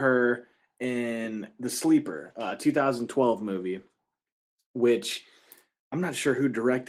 her in The Sleeper, a uh, 2012 movie, which I'm not sure who directed